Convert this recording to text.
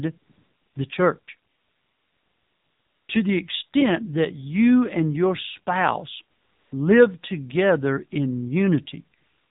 the church to the extent that you and your spouse live together in unity,